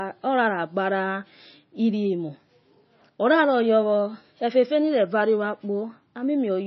orara gbara irie moh oraroyowo efefe nire vare owakpo ani me oyo